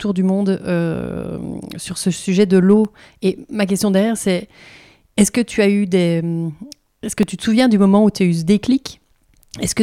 tour du monde sur ce sujet de l'eau Et ma question derrière, c'est est-ce que tu as eu des... Est-ce que tu te souviens du moment où tu as eu ce déclic est-ce que